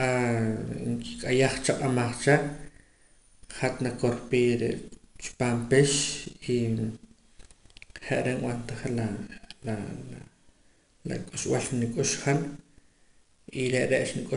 nkik'ayaj chaq'amaj cha hat nakorpii re' chipaam pix y je're' nb'antaja la la k'uxb'al nik'ux han y re' re' xnik'ux